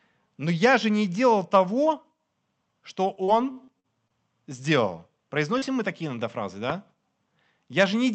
Но я же не делал того, что он сделал. Произносим мы такие иногда фразы, да? Я же не